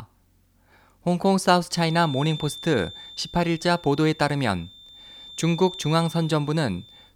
홍콩 사우스 차이나 모닝포스트 18일자 보도에 따르면 중국 중앙선전부는